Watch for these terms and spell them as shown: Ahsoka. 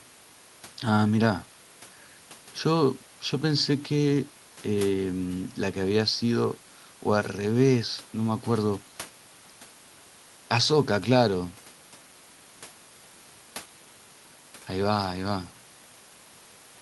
Ah, mirá. Yo, yo pensé que em, la que había sido, o al revés, no me acuerdo. Ahsoka, claro. Ahí va, ahí va.